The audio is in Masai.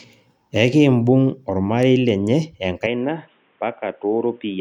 Ekimbung' ormarei lenye enkaina mpaka tooropiyiani